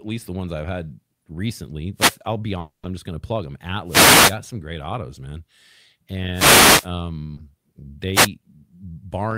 least the ones I've had recently. Like I'll be I'm just going to plug them. Atlas, they've got some great autos, man, and um, they barring